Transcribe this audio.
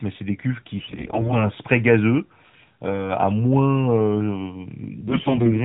mais c'est des cuves qui s- envoient un spray gazeux euh, à moins euh, 200 degrés,